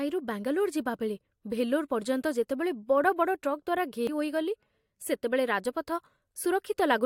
ବାଙ୍ଗାଲୋର ଯିବାବେଳେ ଭେଲୋର ପର୍ଯ୍ୟନ୍ତ ଯେତେବେଳେ ବଡ଼ ବଡ଼ ଟ୍ରକ୍ ଦ୍ୱାରା ଘେରି ହୋଇଗଲି, ସେତେବେଳେ ରାଜପଥ ସୁରକ୍ଷିତ